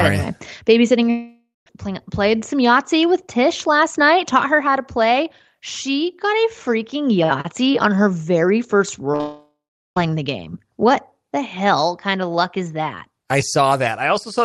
Anyway, babysitting playing, played some Yahtzee with Tish last night, taught her how to play. She got a freaking Yahtzee on her very first roll playing the game. What the hell kind of luck is that? I saw that. I also saw